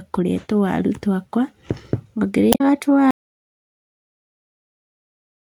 kũrĩa tũwaru twakwa. O ngĩrĩaga tũwaru